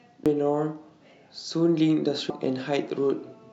Melor Shun Li Industrial Park and Hythe Road